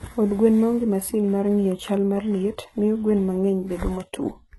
Od gwen ma onge masin mar ng'iyo chal mar liet, miyo gwen mang'eny bedo matuwo.